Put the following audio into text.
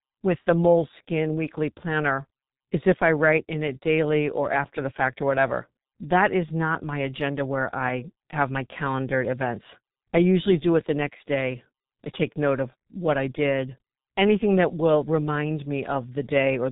with the Moleskine weekly planner is if I write in it daily or after the fact or whatever. That is not my agenda where I have my calendared events. I usually do it the next day. I take note of what I did, anything that will remind me of the day or